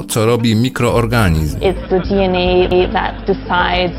co robi mikroorganizm.